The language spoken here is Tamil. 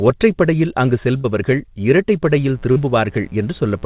ஒற்றைப்படையில் அங்கு செல்பவர்கள் இரட்டைப்படையில் திரும்புவார்கள் என்று சொல்லப்படுகிறது.